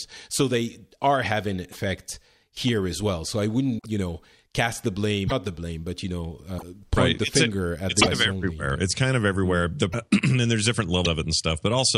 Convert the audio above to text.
so they are having an effect here as well so i wouldn't you know cast the blame not the blame but you know uh, point right. the it's finger a, at the us everywhere only. it's kind of everywhere the pro- and there's different levels of it and stuff but also